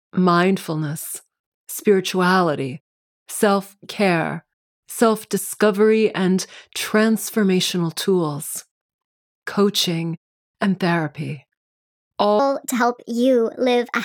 mindfulness, spirituality, self care, self discovery, and transformational tools, coaching, and therapy all to help you live a